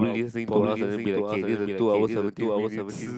prob~ probably listening to us and then be like K this a two hour seventeen minutes